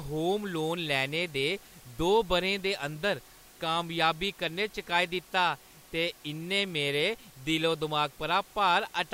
home loan लैने दे दो बʼरें दे अंदर कामयाबी कन्नै चुकाई दित्ता ते इʼन्नै मेरे दिलो-दिमाग परा भार